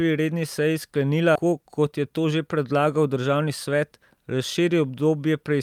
redni seji sklenila, tako, kot je to že predlagal državni svet, razširi obdobje